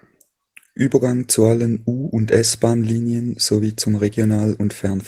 Übergang zu allen U- und S-Bahnlinien sowie zum Regional- und